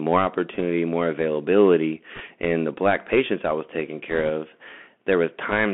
more opportunity, more availability in the black patients I was taking care of. There was times